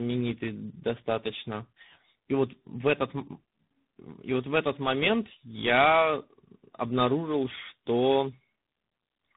знаменитый достаточно. И вот в этот и вот в этот момент я обнаружил, что